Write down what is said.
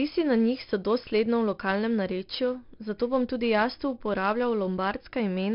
Napisi na njih so dosledno v lokalnem narečju, zato bom tudi jaz tu uporabljal lombardska imena